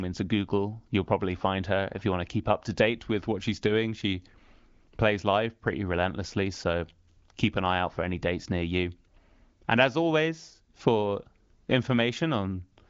into Google, you'll probably find her if you want to keep up to date with what she's doing. She plays live pretty relentlessly, so keep an eye out for any dates near you. And as always, for information on